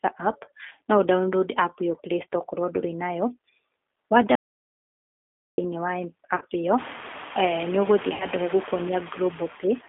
app no ũ download app ĩyo playstore okorwo ndũrĩ nayo, wa thiiniĩ wa app ĩyo, ni ũgũthiĩ handũ hegũkuonia global pay,